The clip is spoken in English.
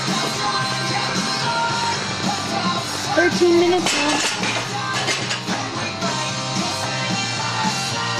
Thirteen minutes left.